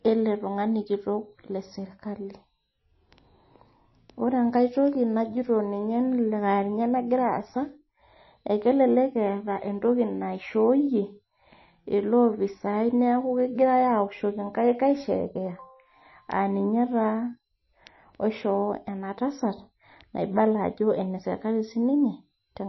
ele tung'ani kitok lesirkali. Ore enkae toki najito ninye nelelek aninye nagira aasa, ekelelek eeta entoki naishooyie ele opisai neeku kegirai awoshoki nkaik aisherekea, aninye taa oishoo enatasat naibala ajo ene serkali sininye,